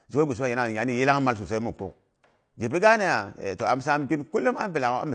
zo gwihi wa nya yilang mal sosai mimikuk, ghipi ganeya? Toh am sam gin kullum ambi laak'ghu ami